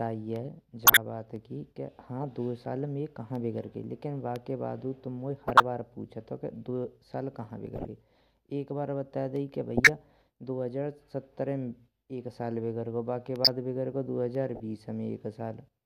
बताई है जा बात की के हाँ दोय साल मरे कान्हा बेगर गए लेकिन बाके बदउ तुम मोए हर बार पूछतो के सोए साल कान्हा बेगर गए। एक बार बताये दै के भैय दो हजार सत्रह में एक साल बिगड़गो, बाके बद दो हजार बीस में एक साल